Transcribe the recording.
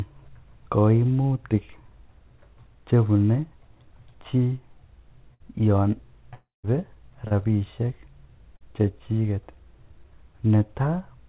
koimutik chebune chi yon rabishek che chiget. Netaii